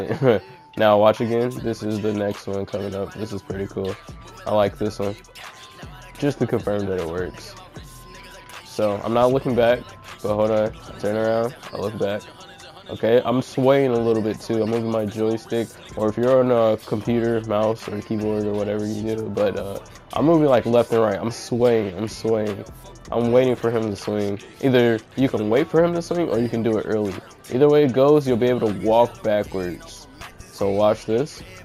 didn't. now watch again. This is the next one coming up. This is pretty cool. I like this one. Just to confirm that it works. So I'm not looking back, but hold on. I turn around. I look back okay I'm swaying a little bit too I'm moving my joystick or if you're on a computer mouse or keyboard or whatever you do but uh, I'm moving like left and right I'm swaying I'm swaying I'm waiting for him to swing either you can wait for him to swing or you can do it early either way it goes you'll be able to walk backwards so watch this